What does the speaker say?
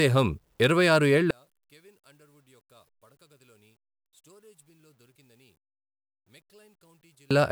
మృతదేహం, ఇరవై ఆరు ఏళ్ల కెవిన్ అండర్వుడ్ యొక్క పడక గదిలోని స్టోరేజ్ బిన్లో దొరికిందని మెక్క్లైన్ కౌంటీ జిల్లా